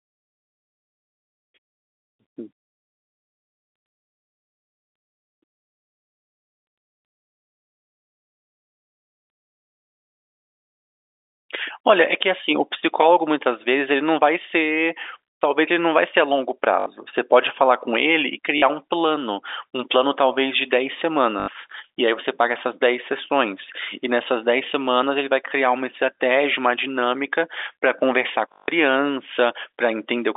Olha, é que assim, o psicólogo muitas vezes ele não vai ser, talvez ele não vai ser a longo prazo. Você pode falar com ele e criar um plano, um plano talvez de 10 semanas. E aí você paga essas 10 sessões. E nessas 10 semanas ele vai criar uma estratégia, uma dinâmica para conversar com criança, para entender o que